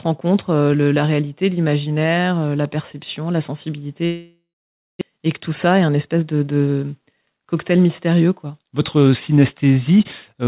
rencontrent la réalité, l'imaginaire, la perception, la sensibilité. et que tout ça est un espèce de cocktail mystérieux. quoi. Votre synesthésie, vous euh,